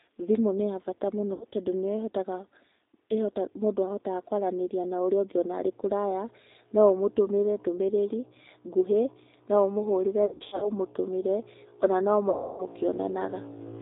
Thimũ nĩ ya bata mũno tondũ nĩyo ĩhotaga, mũndũ ahotaga kwaranĩria na ũrĩa ũngĩ ona arĩ kũraya, no ũmũtũmĩre ndũmĩrĩri nguhĩ, no ũmũhũrĩre mbica ũmũtũmĩre,o na no mũkĩonanaga.